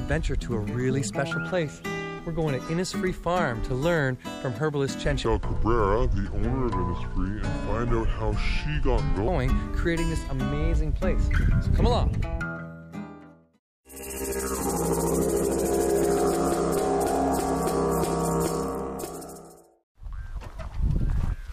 adventure to a really special place. We're going to Innisfree Farm to learn from herbalist Chanchal Cabrera, the owner of Innisfree, and find out how she got going creating this amazing place. So come along.